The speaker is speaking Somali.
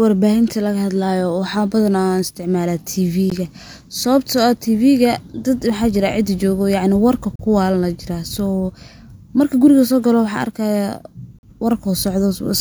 warbaahinta laga hadlaayo waxaa badanaa isticmalaa tv ga ,sawabtoo ah tv ga dad waxaa jiro cidda joogo oo yacni oo warka ku waalan ayaa jiraa ,so . Marka guriga aan soo galo bo waxaan arkaya warka oo socod waan